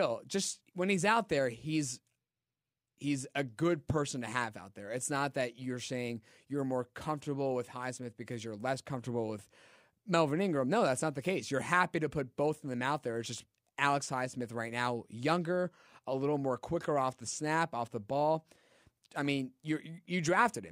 still, just when he's out there, he's he's a good person to have out there. It's not that you're saying you're more comfortable with Highsmith because you're less comfortable with Melvin Ingram. No, that's not the case. You're happy to put both of them out there. It's just Alex Highsmith right now, younger, a little more quicker off the snap, off the ball. I mean, you you drafted him